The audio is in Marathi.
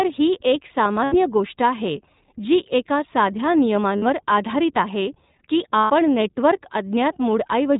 ही एक सामान्य गोष्ट आहे जी एका साध्या नियमांवर आधारित आहे की आपण नेटवर्क अज्ञात मोडऐवजी